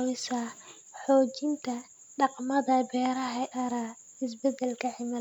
caawisaa xoojinta dhaqamada beeraha kara isbedelka